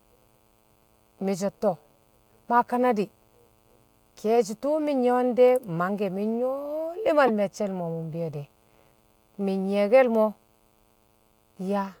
mi bo maa kadani ke̱e̱shi̱ tṵṵ mi̱ n ji̱jen de̱ mangke̱ mi̱ nyṵwo li̱mal me̱cce̱l mo̱ mṵ mbi̱yo̱di̱ mi̱ njiye̱ke̱l mo̱ yaa